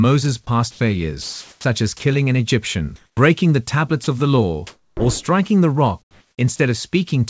Moses' past failures, such as killing an Egyptian, breaking the tablets of the law, or striking the rock, instead of speaking